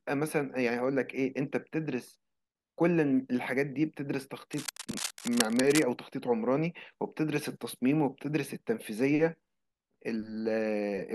مثلا يعني هقول لك ايه انت بتدرس كل الم- الحاجات دي بتدرس تخطيط معماري او تخطيط عمراني وبتدرس التصميم وبتدرس التنفيذيه ال- آه،